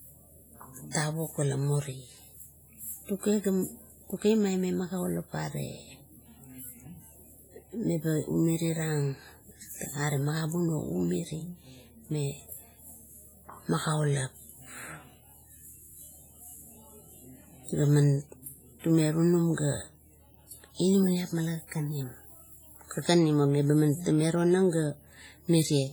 gavuk ila muri. Tuk, tuke maime magaulap gare, umi, umiang are magabun oumiri mailong magaulap, la tume renum ga mamanip mila kanim. Kakanim meba tame tonang ga mire.